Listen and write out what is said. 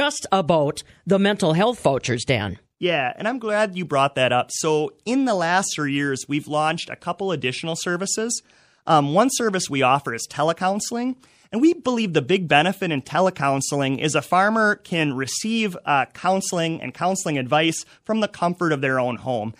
just about the mental health vouchers, Dan. Yeah, and I'm glad you brought that up. So, in the last three years, we've launched a couple additional services. Um, one service we offer is telecounseling. And we believe the big benefit in telecounseling is a farmer can receive uh, counseling and counseling advice from the comfort of their own home.